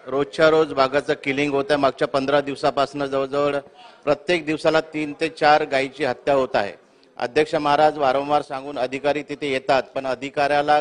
रोजच्या रोज वाघाचं किलिंग होत आहे मागच्या पंधरा दिवसापासून जवळजवळ प्रत्येक दिवसाला तीन ते चार गायीची हत्या होत आहे अध्यक्ष महाराज वारंवार सांगून अधिकारी तिथे येतात पण अधिकाऱ्याला